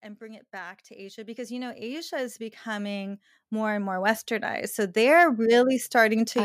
and bring it back to Asia because, you know, Asia is becoming more and more westernized. So they're really starting to, oh,